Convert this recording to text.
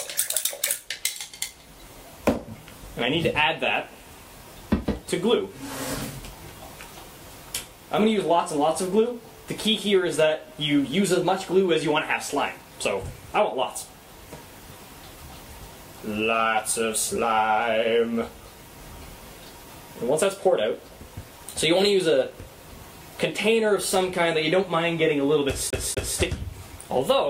And I need to add that to glue. I'm going to use lots and lots of glue. The key here is that you use as much glue as you want to have slime. So I want lots. Lots of slime. And once that's poured out, so you want to use a container of some kind that you don't mind getting a little bit sticky. Although,